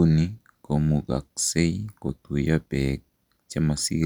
komukoksek kotuyo peek chemosire